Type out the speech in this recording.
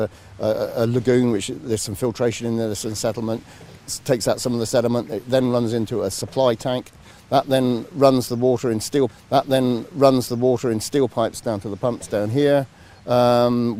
a, a, a, lagoon, which there's some filtration in there, there's some settlement. It takes out some of the sediment, it then runs into a supply tank. That then runs the water in steel pipes down to the pumps down here. Um,